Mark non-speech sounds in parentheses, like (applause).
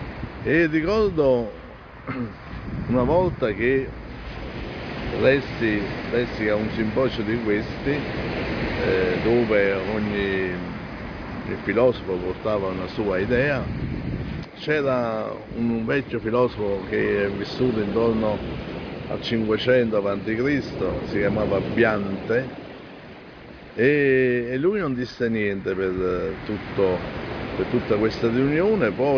e ricordo (clears throat) una volta che Lessi, Lessi ha un simposio di questi eh, dove ogni filosofo portava una sua idea. C'era un, un vecchio filosofo che è vissuto intorno al 500 a.C., si chiamava Biante, e, e, lui non disse niente per, tutto, per tutta questa riunione,